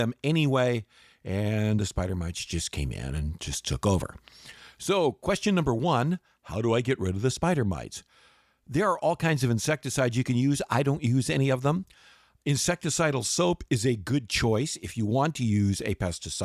them anyway, and the spider mites just came in and just took over. So, question number one How do I get rid of the spider mites? There are all kinds of insecticides you can use. I don't use any of them. Insecticidal soap is a good choice if you want to use a pesticide.